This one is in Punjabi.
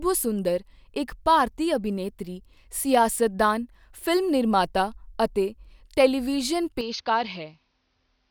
ਸੁੰਦਰ ਇੱਕ ਭਾਰਤੀ ਅਭਿਨੇਤਰੀ, ਸਿਆਸਤਦਾਨ, ਫ਼ਿਲਮ ਨਿਰਮਾਤਾ ਅਤੇ ਟੈਲੀਵਿਜ਼ਨ ਪੇਸ਼ਕਾਰ ਹੈ।